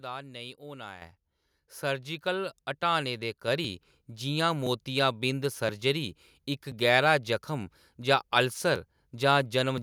दा नेईं होना ऐ, सर्जिकल ह्‌टाने दे करी, जिʼयां मोतियाबिंद सर्जरी, इक्क गैह्‌रा जखम जां अल्सर, जां जनम